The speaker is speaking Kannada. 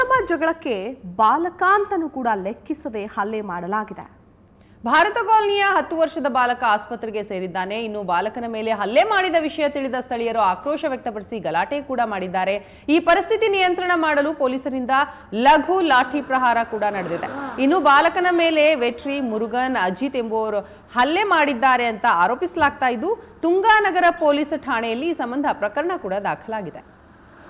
ತಮ್ಮ ಜಗಳಕ್ಕೆ ಬಾಲಕಾಂತನು ಕೂಡ ಲೆಕ್ಕಿಸದೆ ಹಲ್ಲೆ ಮಾಡಲಾಗಿದೆ ಭಾರತ ಕಾಲನಿಯ ಹತ್ತು ವರ್ಷದ ಬಾಲಕ ಆಸ್ಪತ್ರೆಗೆ ಸೇರಿದ್ದಾನೆ ಇನ್ನು ಬಾಲಕನ ಮೇಲೆ ಹಲ್ಲೆ ಮಾಡಿದ ವಿಷಯ ತಿಳಿದ ಸ್ಥಳೀಯರು ಆಕ್ರೋಶ ವ್ಯಕ್ತಪಡಿಸಿ ಗಲಾಟೆ ಕೂಡ ಮಾಡಿದ್ದಾರೆ ಈ ಪರಿಸ್ಥಿತಿ ನಿಯಂತ್ರಣ ಮಾಡಲು ಪೊಲೀಸರಿಂದ ಲಘು ಲಾಠಿ ಪ್ರಹಾರ ಕೂಡ ನಡೆದಿದೆ ಇನ್ನು ಬಾಲಕನ ಮೇಲೆ ವೆಟ್ರಿ ಮುರುಗನ್ ಅಜಿತ್ ಎಂಬುವರು ಹಲ್ಲೆ ಮಾಡಿದ್ದಾರೆ ಅಂತ ಆರೋಪಿಸಲಾಗ್ತಾ ಇದ್ದು ತುಂಗಾನಗರ ಪೊಲೀಸ್ ಠಾಣೆಯಲ್ಲಿ ಈ ಸಂಬಂಧ ಪ್ರಕರಣ ಕೂಡ ದಾಖಲಾಗಿದೆ